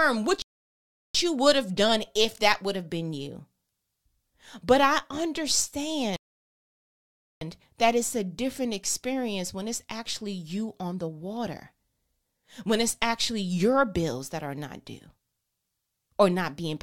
what you would have done if that would have been you. But I understand that it's a different experience when it's actually you on the water, when it's actually your bills that are not due or not being